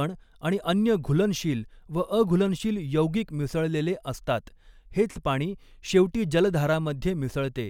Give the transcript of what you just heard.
कण आणि अन्य घुलनशील व अघूलनशील यौगिक मिसळलेले असतात हेच पाणी शेवटी जलधारा मध्ये मिसळते.